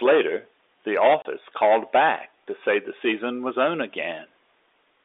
later, the office called back to say the season was on again.